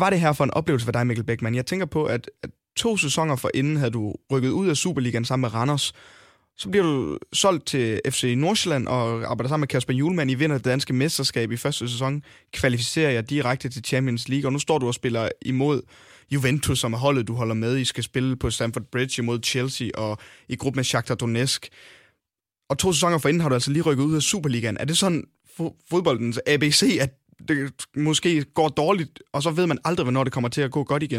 var det her for en oplevelse for dig, Mikkel Beckmann? Jeg tænker på, at, at to sæsoner for inden havde du rykket ud af Superligaen sammen med Randers, så bliver du solgt til FC Nordsjælland og arbejder sammen med Kasper Julemand. I vinder det danske mesterskab i første sæson, kvalificerer jeg direkte til Champions League, og nu står du og spiller imod Juventus, som er holdet, du holder med. I skal spille på Stamford Bridge imod Chelsea og i gruppe med Shakhtar Donetsk. Og to sæsoner forinden har du altså lige rykket ud af Superligaen. Er det sådan fodboldens ABC, at det måske går dårligt, og så ved man aldrig, hvornår det kommer til at gå godt igen?